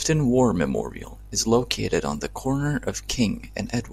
War Memorial is located on the corner of King and Edward